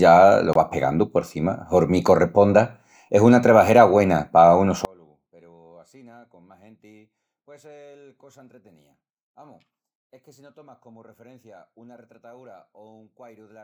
ya lo vas pegandu porcima hormi corresponda. Es una trebajera güena pa unu solu peru assina con más genti puei sel cosa entretenía. Amus, es que si no tomas comu referencia una retrataúra o un quairu del